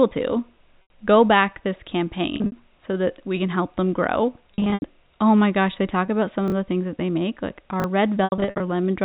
to, go back this campaign so that we can help them grow. And oh my gosh, they talk about some of the things that they make, like our red velvet or lemon